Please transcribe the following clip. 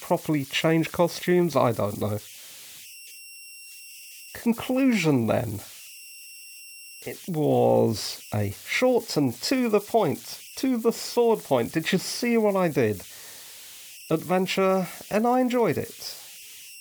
properly change costumes? I don't know. Conclusion then. It was a short and to the point, to the sword point. Did you see what I did? Adventure, and I enjoyed it.